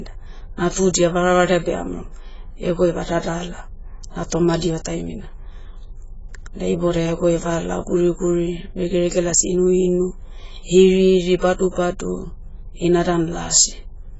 Natudia varavaradia beamaoro, egoi vada dala, na tomadiho taimina. Da ibodai hegoeva lao guriguri, regerege las inuinu, heirieiri badubadu. Heina dan lasi.